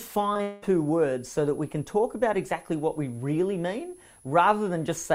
define two words so that we can talk about exactly what we really mean rather than just